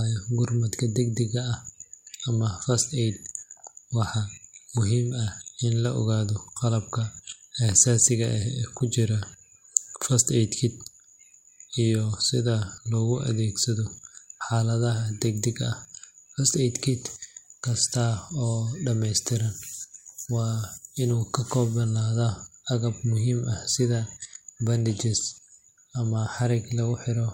gurmadka degdegga ah ama first aid, waxaa muhiim ah in la ogaado qalabka aasaasiga ah ee ku jira first aid kit iyo sida loogu adeegsado xaaladaha degdegga ah. First aid kit kasta oo dhameystiran waa inuu ka koobnaadaa agab muhiim ah sida bandages ama xarig lagu xiro